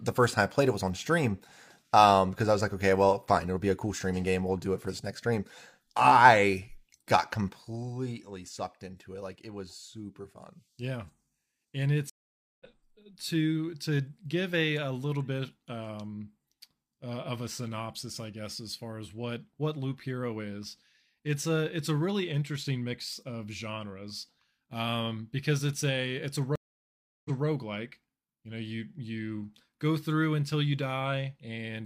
the first time i played it was on stream um because i was like okay well fine it'll be a cool streaming game we'll do it for this next stream i got completely sucked into it. Like it was super fun. Yeah. And it's to to give a, a little bit um uh, of a synopsis, I guess, as far as what what Loop Hero is. It's a it's a really interesting mix of genres um, because it's a it's a roguelike. You know, you you go through until you die, and